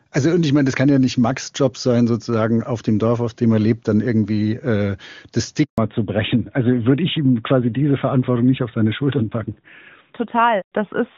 Also und ich meine, das kann ja nicht Max Job sein, sozusagen auf dem Dorf, auf dem er lebt, dann irgendwie äh, das Stigma zu brechen. Also würde ich ihm quasi diese Verantwortung nicht auf seine Schultern packen. Total. Das ist